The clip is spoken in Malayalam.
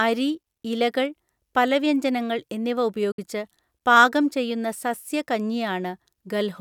അരി, ഇലകൾ, പലവ്യഞ്ജനങ്ങൾ എന്നിവ ഉപയോഗിച്ച് പാകം ചെയ്യുന്ന സസ്യ കഞ്ഞിയാണ് ഗൽഹോ.